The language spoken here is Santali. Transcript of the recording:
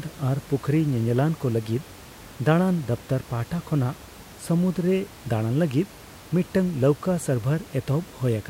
ᱟᱨ ᱯᱩᱠᱷᱚᱨᱤ ᱧᱮᱧᱮᱞᱟᱱ ᱠᱚ ᱞᱟᱹᱜᱤᱫ ᱫᱟᱲᱟᱱ ᱫᱚᱯᱷᱛᱚᱨ ᱯᱟᱦᱟᱴᱟ ᱠᱷᱚᱱᱟᱜ ᱥᱟᱢᱩᱫ ᱨᱮ ᱫᱟᱲᱟᱱ ᱞᱟᱹᱜᱤᱫ ᱢᱤᱫᱴᱟᱝ ᱞᱟᱹᱣᱠᱟᱹ ᱥᱟᱨᱵᱷᱟᱨ ᱮᱛᱚᱦᱚᱵ ᱦᱳᱭ